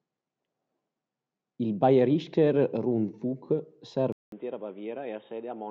Il Bayerischer Rundfunk serve l'intera Baviera e ha sede a